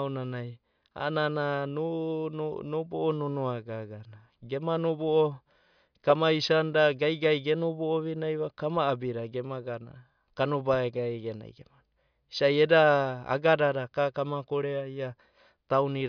ananai a’anana nobo’o nonoa gaga na, gema nobo’o kama isa nida gaigai ge nobo’o ovinai kama abi da gema gana kanobaga ege nai gema nobo’o isai aga dada ka kama korea ia tauni